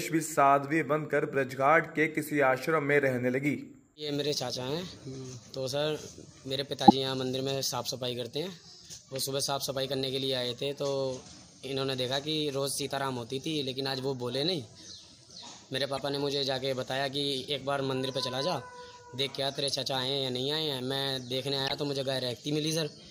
भी साध्वी बनकर ब्रजघाट के किसी आश्रम में रहने लगी ये मेरे चाचा हैं तो सर मेरे पिताजी यहाँ मंदिर में साफ़ सफाई करते हैं वो सुबह साफ़ सफाई करने के लिए आए थे तो इन्होंने देखा कि रोज़ सीताराम होती थी लेकिन आज वो बोले नहीं मेरे पापा ने मुझे जाके बताया कि एक बार मंदिर पे चला जा देख क्या तेरे चाचा आए हैं या नहीं आए हैं मैं देखने आया तो मुझे गाय रेखती मिली सर